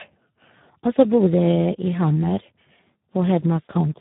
Og så bodde i Hammer på Hedmark county.